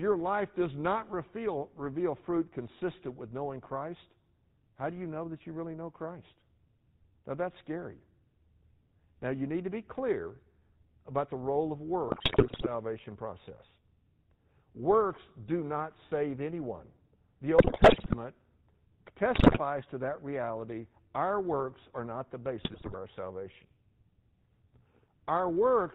your life does not reveal, reveal fruit consistent with knowing Christ, how do you know that you really know Christ? Now that's scary. Now you need to be clear about the role of works in the salvation process. Works do not save anyone. The Old Testament testifies to that reality. Our works are not the basis of our salvation. Our works